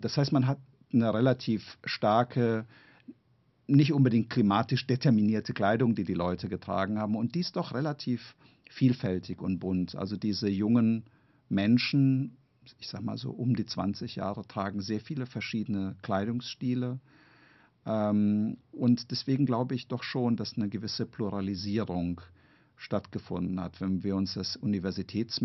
das heißt, man hat eine relativ starke, nicht unbedingt klimatisch determinierte Kleidung, die die Leute getragen haben. Und die ist doch relativ vielfältig und bunt. Also diese jungen Menschen, ich sage mal so um die 20 Jahre, tragen sehr viele verschiedene Kleidungsstile ähm, und deswegen glaube ich doch schon, dass eine gewisse Pluralisierung stattgefunden hat. Wenn wir uns das Universitätsmilieu